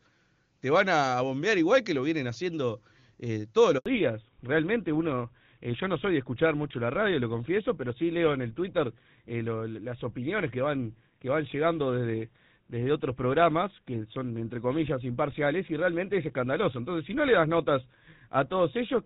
te van a bombear igual que lo vienen haciendo eh, todos los días. Realmente uno, eh, yo no soy de escuchar mucho la radio, lo confieso, pero sí leo en el Twitter eh, las opiniones que van, que van llegando desde desde otros programas, que son entre comillas imparciales, y realmente es escandaloso. Entonces, si no le das notas a todos ellos,